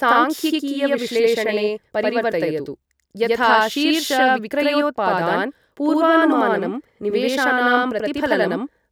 साङ्ख्यिकीयविश्लेषणे परिवर्तयतु, यथा शीर्ष विक्रयोत्पादान्, पूर्वानुमानम्, निवेशानां प्रतिफलनम्,